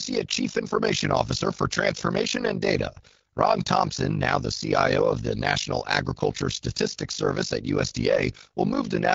Chief Information Officer for Transformation and Data. Ron Thompson, now the CIO of the National Agriculture Statistics Service at USDA, will move to